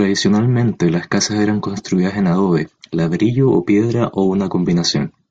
Tradicionalmente, las casas eran construidas en adobe, ladrillo o piedra o una combinación.